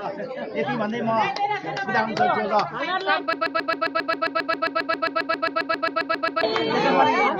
यति भन्दै म बिदा हुन सक्छु ल सबैले